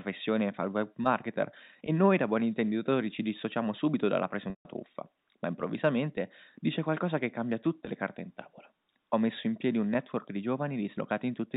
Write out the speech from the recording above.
professione fa il web marketer e noi da buoni intenditori ci dissociamo subito dalla presunta truffa, ma improvvisamente dice qualcosa che cambia tutte le carte in tavola. Ho messo in piedi un network di giovani dislocati in tutta